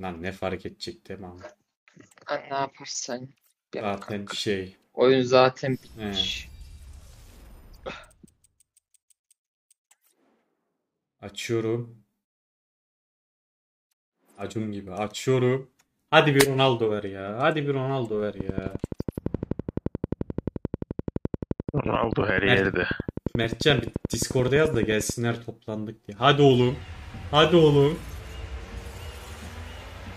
Lan ne fark edecek tamam. Lan ne ee, yaparsan. Bir Zaten kanka. şey. Oyun zaten bitmiş. Açıyorum. Acun gibi açıyorum. Hadi bir Ronaldo ver ya. Hadi bir Ronaldo ver ya. Ronaldo her Mert, yerde. Mertcan bir Discord'a yaz da gelsinler toplandık diye. Hadi oğlum. Hadi oğlum.